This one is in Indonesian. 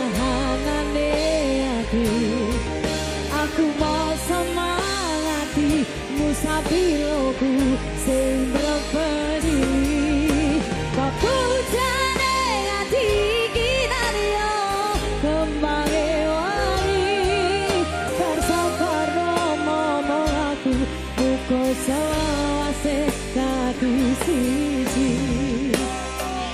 hati Aku mau semangati musafiroku sing brebes ini Kepujane hati kita dia kembali wangi Sabar-sabar nomo aku Buko selawase kaki siji